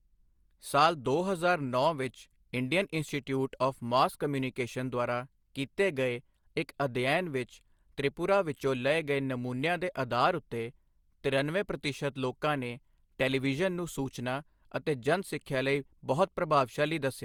ਸਾਲ ਦੋ ਹਜ਼ਾਰ ਨੌਂ ਵਿੱਚ Indian institute of mass communication ਦੁਆਰਾ ਕੀਤੇ ਗਏ ਇੱਕ ਅਧਿਐਨ ਵਿੱਚ ਤ੍ਰਿਪੁਰਾ ਵਿੱਚੋ ਲਏ ਗਏ ਨਮੂਨਿਆ ਦੇ ਆਧਾਰ ਉੱਤੇ ਤਿਰਨਵੇਂ ਪ੍ਰਤੀਸ਼ਤ ਲੋਕਾਂ ਨੇ ਟੈਲੀਵਿਜ਼ਨ ਨੂੰ ਸੂਚਨਾ ਅਤੇ ਜਨ ਸਿੱਖਿਆ ਲਈ ਬਹੁਤ ਪ੍ਰਭਾਵਸ਼ਾਲੀ ਦੱਸਿਆ।